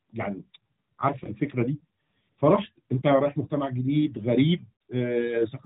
يعني عارف الفكره دي فرحت انت رايح مجتمع جديد غريب آه، ثقافه